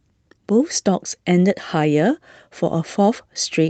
both stocks ended higher for A fourth straight